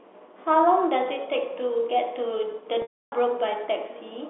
how long does it take to get to Dedap by taxi